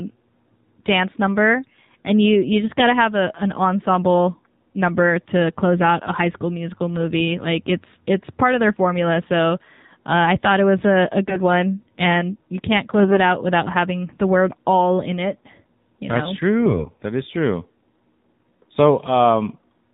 dance number, and you you just gotta have a, an ensemble number to close out a High School Musical movie. Like it's it's part of their formula. So uh, I thought it was a, a good one, and you can't close it out without having the word "all" in it. You know? That's true. That is true. So um,